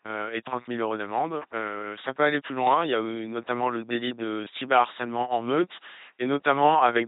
et 30 000 euros d'amende. ça peut aller plus loin. Il y a eu notamment le délit de cyberharcèlement en meute, et notamment avec